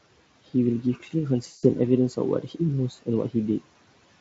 he will give clear consistent evidence of what he knows and what he did